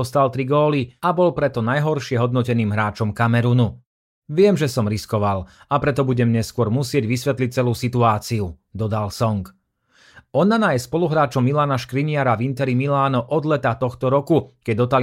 dostal tri góly a bol preto najhoršie hodnoteným hráčom Kamerunu. Viem, že som riskoval a preto budem neskôr musieť vysvetliť celú situáciu, dodal Song. Onana je spoluhráčom Milana Škriniara v Interi Miláno od leta tohto roku, keď do